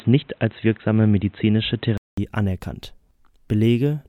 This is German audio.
nicht als wirksame medizinische Therapie anerkannt. Belege,